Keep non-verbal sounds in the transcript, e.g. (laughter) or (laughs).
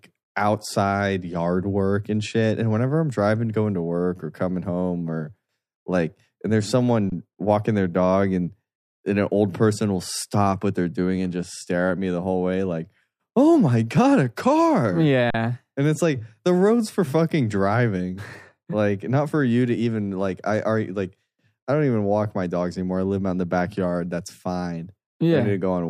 outside yard work and shit. And whenever I'm driving going to work or coming home or like and there's mm-hmm. someone walking their dog and and an old person will stop what they're doing and just stare at me the whole way like, "Oh my god, a car." Yeah. And it's like the road's for fucking driving. (laughs) like not for you to even like I are like I don't even walk my dogs anymore. I live out in the backyard. That's fine. Yeah. I need to go on